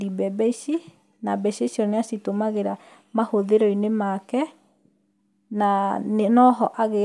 mbembe ici, na mbeca icio nĩ acitũmagĩra mahũthĩro-inĩ make, na nĩ noho agĩaga